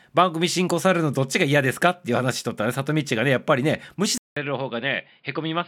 番組進行されるのどっちが嫌ですかっていう話しとったら、ね、里道がねやっぱりね無視される方がねへこみま